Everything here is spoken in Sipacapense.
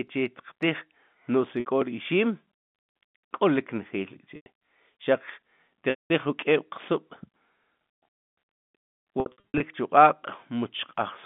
che xtiqtij no'j si k'o ri ixiim k'olik njeel k'chi' xaq tiqtij ju k'eeb'qsub' wotz'tlik chu q'aq' mu chq'ajsmaj